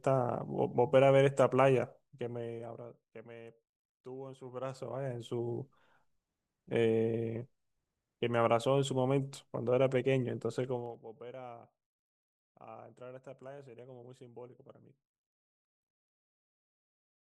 esta, vo- volver a ver esta playa que me, abra- que me tuvo en sus brazos, vaya, en su, eh, que me abrazó en su momento cuando era pequeño. Entonces, como volver a, a entrar a esta playa sería como muy simbólico para mí.